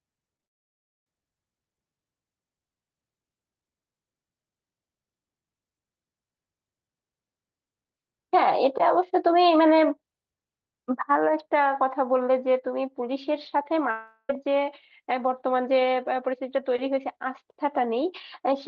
হ্যাঁ এটা অবশ্য তুমি মানে ভালো একটা কথা বললে যে তুমি পুলিশের সাথে যে আহ, বর্তমান যে আহ, পরিস্থিতিটা তৈরি হয়েছে আস্থাটা নেই আহ,